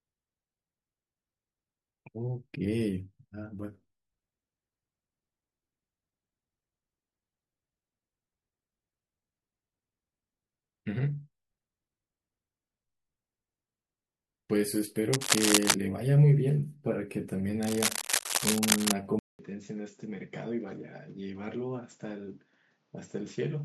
ok. Ah, bueno. Ujú. Pues espero que le vaya muy bien para que también haya una competencia en este mercado y vaya a llevarlo hasta el, hasta el cielo,